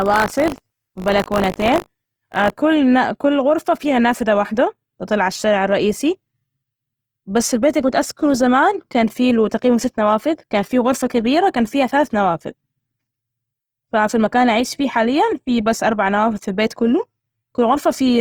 نوافذ وبلكونتين، كل- كل غرفة فيها نافذة وحدة تطل على الشارع الرئيسي. بس البيت ال كنت أسكنه زمان، كان في له تقريبا ست نوافذ. كان فيه غرفة كبيرة كان فيها ثلاث نوافذ. ففي المكان أعيش فيه حاليا فيه بس أربع نوافذ في البيت كله، كل غرفة فيه